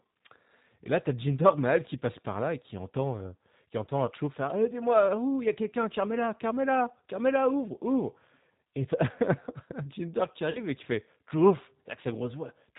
Et là t'as Jinder Mahal qui passe par là et qui entend, euh, qui entend Truth faire Aidez-moi, eh, ouh, il y a quelqu'un, Carmela, Carmela, Carmela, ouvre, ouvre et t'as Jinder qui arrive et qui fait Truth avec sa grosse voix.